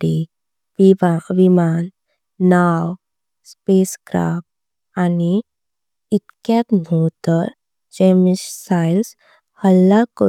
विमान नाव स्पेसक्राफ्ट आणि इतक्यात न्हू तर जे। मिसाइल्स हल्ला